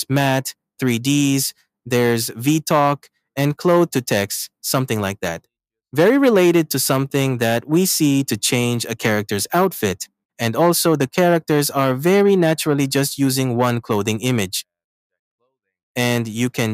matte, 3Ds, there's VTalk, and clothed to text, something like that. Very related to something that we see to change a character's outfit, and also the characters are very naturally just using one clothing image. And you can